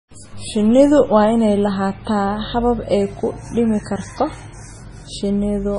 Shinnidu waa inay lahaataa habab ay ku dhimi karto shinidu.